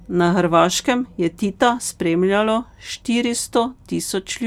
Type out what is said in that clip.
Na Hrvaškem je Tita spremljalo štiristo tisoč